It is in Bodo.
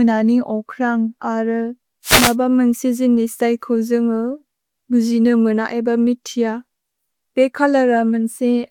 मुननि ओख्रन्ग् अर। मबमन्सि जिन् नेस्तै खुजुन्गो गुजिन मुन एब मितिअ। पे चोलोर मन्से